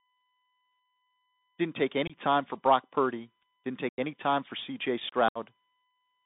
Didn't take any time for Brock Purdy. Didn't take any time for C.J. Stroud.